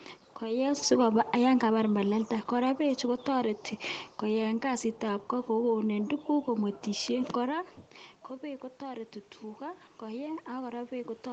si koyee ya kabar melelda kora beechu kotoreti eng kazitab go kou kounen tuguk komwetishe. Kora ko beek kotoreti tuga koye ak kora beek kotoreti